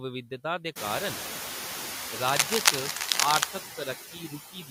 विविधता दे कारण राज्य च आर्थक तरक्की रुकी